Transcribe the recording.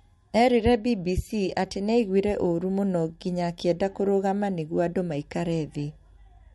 Erire BBC ati nĩ aiguire ũũru mũno nginya akĩenda kũrũgama nĩguo andũ maikare thĩ.